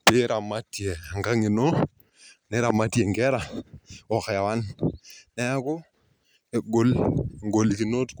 pee iramatie enkang' ino, niramatie inkera neeku egol ingolikinot